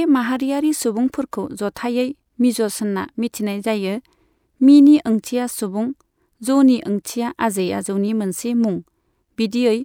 माहारियारि सुबुंफोरखौ जथाइयै मिज'स होनना मिथिनाय जायो, मीनि ओंथिया सुबुं, ज'नि ओंथिया आजै आजौनि मोनसे मुं, बिदियै